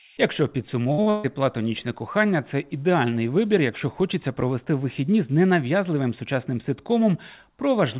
Якщо підсумовувати, платонічне кохання це ідеальний вибір, якщо хочеться провести вихідні з ненав'язливим сучасним ситкомом про важливі